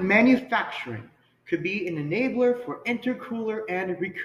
manufacturing could be an enabler for intercooler and